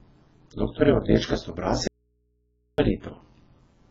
Doktorjev rdečkasti obraz zaripel.